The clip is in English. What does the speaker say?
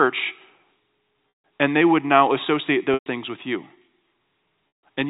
church, and they would now associate those things with you. And